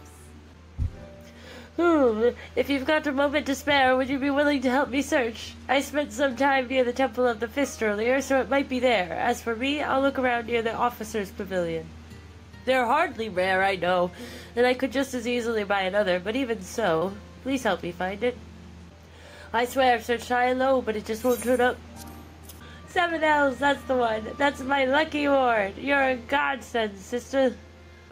Hmm, if you've got a moment to spare, would you be willing to help me search? I spent some time near the Temple of the Fist earlier, so it might be there. As for me, I'll look around near the officer's pavilion. They're hardly rare, I know, and I could just as easily buy another, but even so, please help me find it. I swear I've searched high and low, but it just won't turn up. Seven L's, that's the one. That's my lucky ward. You're a godsend, sister.